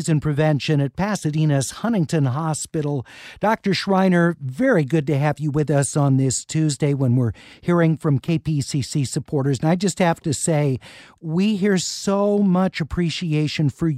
and Prevention at Pasadena's Huntington Hospital. Dr. Shriner, very good to have you with us on this Tuesday when we're hearing from KPCC supporters. And I just have to say, we hear so much appreciation for